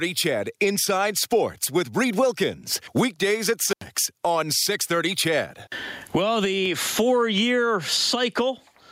CHED Inside Sports with Reed Wilkins. Weekdays at 6 on 630 CHED. Well, the four year cycle